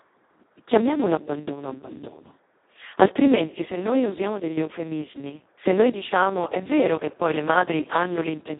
chiamiamolo abbandono abbandono. Altrimenti se noi usiamo degli eufemismi, se noi diciamo è vero che poi le madri hanno l'intenzione